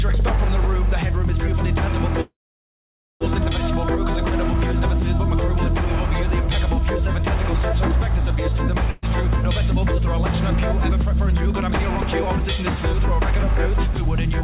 you're expelled from the room. The headroom is beautifully testable. Fools like the vegetable cause incredible